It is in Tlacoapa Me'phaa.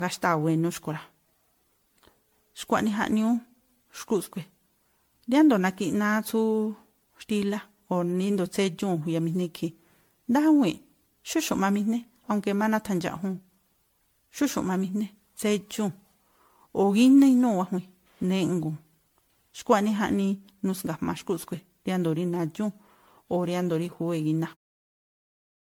ra̱gáxtáa̱ wénú xkui̱ rá. Xkua̱ꞌnii jaꞌñúú xkúꞌ skui̱. Riándo̱ nakiꞌnáá tsúúú xtílá o̱ níndo̱ tsédxúu̱n khuyamijní ikhii̱n. ndawii̱nꞌ, tsíxu̱ꞌmamijní, aunke má nathandxaꞌjúu̱n, xúxu̱ꞌmamijní, tsédxúu̱n. O̱ gíná inúu̱n wájuin, jnéꞌnguu̱n, xkua̱nii jaꞌnii nusnga̱jma xkúꞌ skui̱ riándo̱ rí nadxúu̱n o̱ riándo̱ rí khúwée̱ gíná.